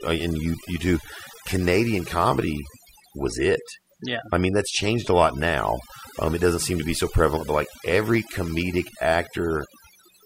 and uh, you you do Canadian comedy was it. Yeah, I mean that's changed a lot now. Um, it doesn't seem to be so prevalent, but like every comedic actor